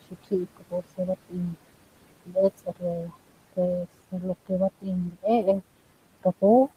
xikjik kupu se bat'ey l'ets re re lo que bat'ey l'e rapu